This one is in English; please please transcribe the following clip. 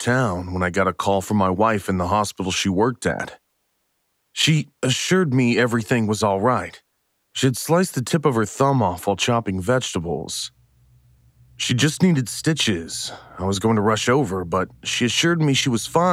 uptown when I got a call from my wife in the hospital she worked at. She assured me everything was all right. had sliced the tip of her thumb off while chopping vegetables. She just needed stitches. I was going to rush over, but she assured me she was fine